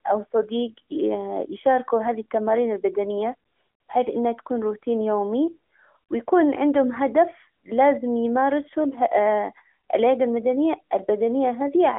او صديق يشاركوا هذي التمارين البدنية بحيث انها تكون روتين يومي ويكون عندهم هدف لازم يمارسوا اللياجة المدنية البدنية هذي